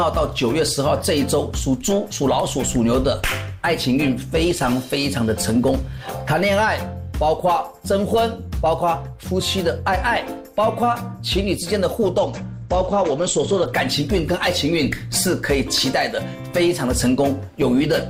号到九月十号这一周，属猪、属老鼠、属牛的爱情运非常非常的成功，谈恋爱，包括征婚，包括夫妻的爱爱，包括情侣之间的互动，包括我们所说的感情运跟爱情运是可以期待的，非常的成功，勇于的